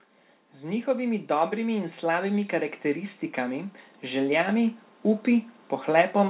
Z njihovimi dobrimi in slabimi karakteristikami, željami, upi, pohlepom,